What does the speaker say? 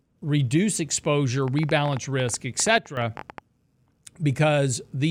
reduce exposure, rebalance risk, etc because these